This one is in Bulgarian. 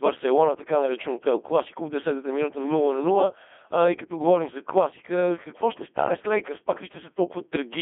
Барселона, така наречено Тел Класико в 10-та минута 0 на 0. А, и като говорим за класика, какво ще стане с Лейкърс? Пак ли ще са толкова трагични?